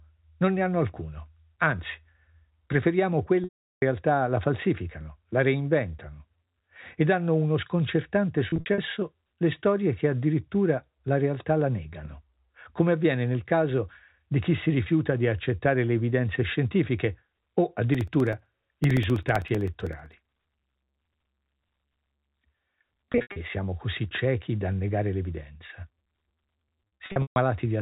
non ne hanno alcuno, anzi, preferiamo quelle realtà la falsificano, la reinventano, ed hanno uno sconcertante successo le storie che addirittura la realtà la negano, come avviene nel caso di chi si rifiuta di accettare le evidenze scientifiche o addirittura i risultati elettorali. Perché siamo così ciechi da negare l'evidenza? Siamo malati di